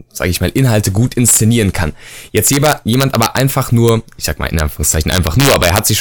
sage ich mal, Inhalte gut inszenieren kann. Jetzt jemand aber einfach nur, ich sag mal in Anführungszeichen einfach nur, aber er hat sie schon